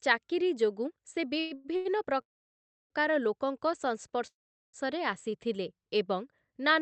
ଚାକିରି ଯୋଗୁଁ ସେ ବିଭିନ୍ନ ପ୍ରକାର ଲୋକଙ୍କ ସଂସ୍ପର୍ଶରେ ଆସିଥିଲେ ଏବଂ